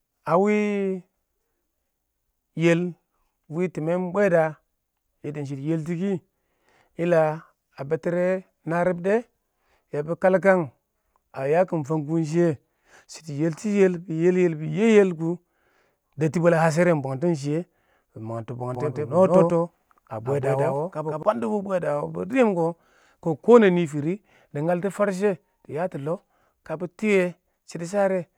a wɪɪn yel wɪɪn tɪman bweda shɪ dɪ yelti kɪ, yel a baltane harib dɛ ba dɪ kalkang a yaksn kan kuwɪ shɪya shidi yeltu yel ba yel yel kʊ a dabti bwal ngasheran bwal bwangtan shɪya mɪ mangtɔ bwangtɛ bɪ nsts a bweda wo kə bɪ kan dɔ wɪɪn bweda wɪɪn bɪ rɪm kʊ. nɪ fɪrɪ dɪ ngalts farsha, bɪ twiwa shɪdo shɪdo bɪ riye